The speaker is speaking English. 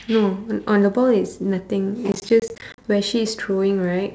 no on the ball is nothing it's just where she is throwing right